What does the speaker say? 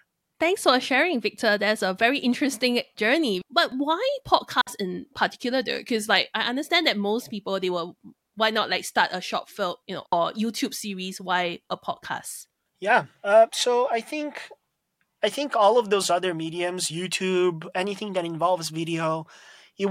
Thanks for sharing, Victor. That's a very interesting journey. But why podcast in particular, though? Because like I understand that most people they were why not like start a short film, you know, or YouTube series? Why a podcast? Yeah. Uh, so I think I think all of those other mediums, YouTube, anything that involves video, it